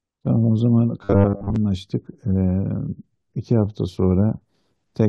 Tamam o zaman karar anlaştık. Ee, iki hafta sonra